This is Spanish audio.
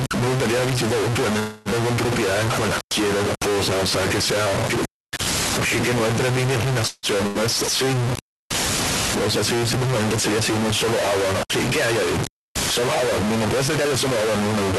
me gustaría visitar un planeta con propiedades cualquier cosa, o sea, que sea, que, que, que no entre en mi imaginación, ¿entendés? Sí, o sea, sí, sí, planeta sería así uno solo agua. ¿Qué, qué hay ahí? Solo agua. No, no puede ser que haya solo agua en un planeta